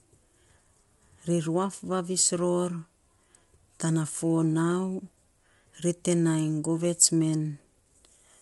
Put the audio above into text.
ri ruaf vavis ror tanafo nau ri te nainy govets men